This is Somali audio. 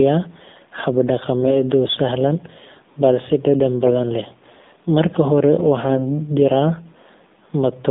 hab dhaqameed oo sahlan balse dhadhan badan leh. Marka hore waxaan diiraa